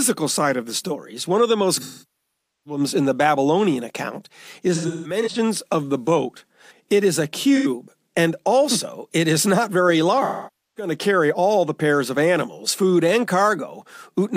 physical side of the stories, one of the most in the Babylonian account is the dimensions of the boat. It is a cube, and also it is not very large to carry all the pairs of animals, food, and cargo Utna